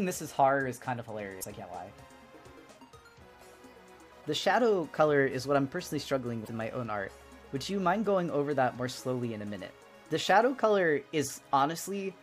this as horror is kind of hilarious, I can't lie. The shadow color is what I'm personally struggling in my own art. Would you mind going over that more slowly in a minute? The shadow color is honestly,